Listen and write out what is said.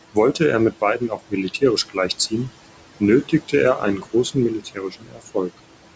Wollte er mit beiden auch militärisch gleichziehen, benötigte er einen großen militärischen Erfolg.